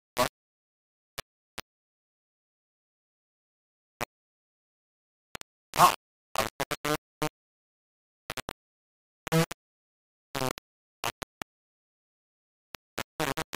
to zvláštní, protože jednou jsem hrál kazašskýho transvestitu a tam, tam musí inter ha, ale tohle to je všechno a nebo mm, a teď to musí zůstat. Takže eh, já jsem to hodně